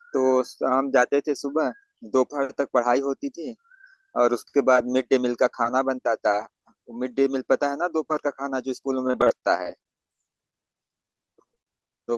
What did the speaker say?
तो स- हम जाते थे सुबह दोपहर तक पढ़ाई होती थी और उसके बाद मिड डे मील का खाना बनता था मिड डे मील पता है ना दोपहर का खाना जो स्कूलों में बढ़ता है